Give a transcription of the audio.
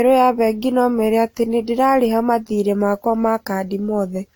ya bengi na ũmeere atĩ nĩ ndĩrarĩha mathiirĩ makwa ma kandi mothe.